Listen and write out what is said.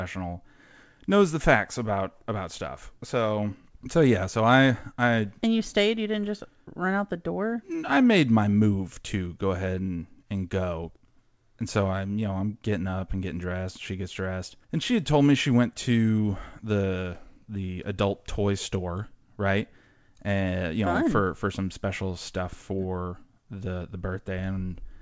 professional, knows the facts about about stuff. So so yeah, so I I and you stayed. You didn't just run out the door? I made my move to go ahead and, and go. And so I'm, you know, I'm getting up and getting dressed. She gets dressed. And she had told me she went to the the adult toy store, right? And you know, for for some special stuff for the the birthday and